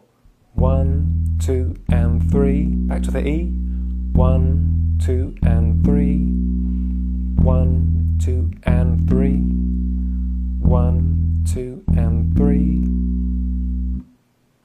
One, two, and three. Back to the E. One, two, and three. One, two, and three. One, two, and three.